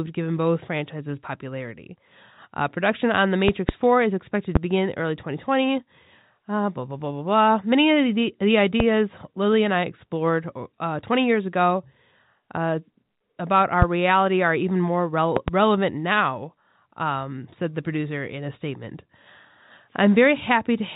given both franchises' popularity. Uh, production on The Matrix 4 is expected to begin early 2020. Uh, blah, blah, blah, blah, blah. Many of the, the ideas Lily and I explored uh, 20 years ago uh, about our reality are even more relevant now, um, said the producer in a statement. I'm very happy to